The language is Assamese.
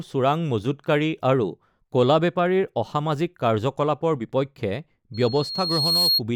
চোৰাং মজুতকাৰী আৰু ক'লা বেপাৰীৰ অসামাজিক কাৰ্যকলাপৰ বিপক্ষে ব্যৱস্থা গ্ৰহণৰ